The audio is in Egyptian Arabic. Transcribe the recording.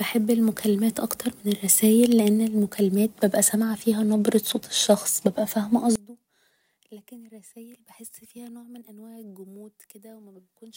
بحب المكالمات اكتر من الرسايل لان المكالمات ببقى سامعة فيها نبرة صوت الشخص ببقى فاهمة قصده لكن الرسايل بحس فيها نوع من أنواع الجمود كده و مبكونش